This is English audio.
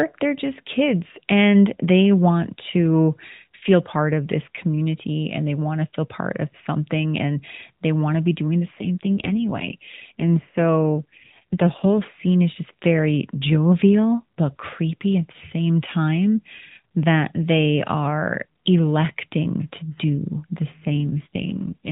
they're just kids and they want to feel part of this community and they want to feel part of something and they want to be doing the same thing anyway. And so the whole scene is just very jovial but creepy at the same time that they are electing to do the same thing in